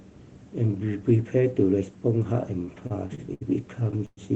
and be prepared to respond hard and fast it be comes